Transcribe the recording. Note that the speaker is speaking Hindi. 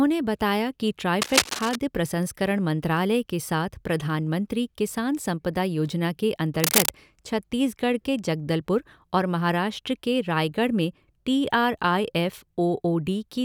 बताया कि ट्राइफेड खाद्य प्रसंस्करण मंत्रालय के साथ प्रधानमंत्री किसान सम्पदा योजना के अंतर्गत छत्तीसगढ़ के जगदलपुर और महाराष्ट्र के रायगढ़ में T R I F O O D की